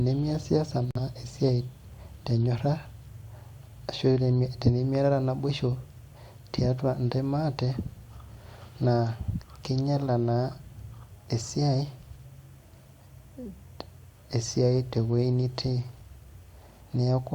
tenimiasasa esiai tenyora ashu temiataya naboisho tiatua ntae maate naa kinyala naa esiai tewoi nitii neaku